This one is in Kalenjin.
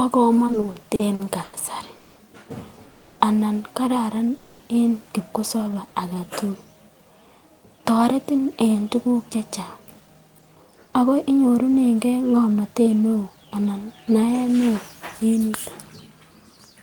komunut en kasari anan kararan en kipkosobe age tugul toretin en tuguk che chang ago inyorunenge ng'omnatet neo anan naet neo en yuto.